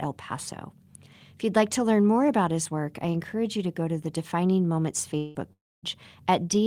El Paso. If you'd like to learn more about his work, I encourage you to go to the Defining Moments Facebook page at DM